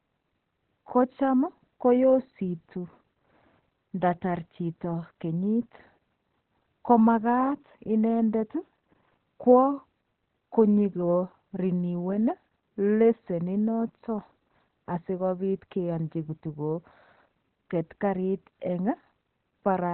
kocham koyositu ndatar chito kenyit komakat inendet kwo konyikoriniwen leseni noto asikobit keyonji kotikoket karit eng'